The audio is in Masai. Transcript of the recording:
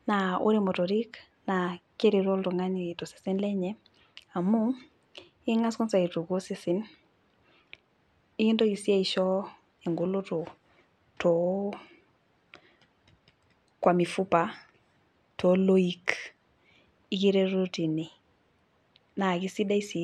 naa ore motorik naa keretu oltungani tosesen lenye amu ingas kwansa aituku osesen , enkitoki sii aisho engolo too kwa mifupa toloik , ekiretu tine naa kisidai